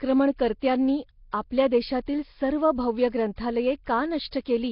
आक्रमणकर्त्यांनी आपल्या देशातील सर्व भव्य ग्रंथालये का नष्ट केली